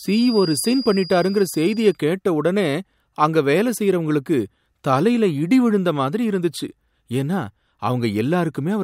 CEO resign பண்ணிட்டாருங்கற செய்திய கேட்ட ஒடனே அங்க வேலை செய்யறவங்களுக்கு தலையில இடி விழுந்த மாதிரி இருந்துச்சு, ஏன்னா அவங்க எல்லாருக்குமே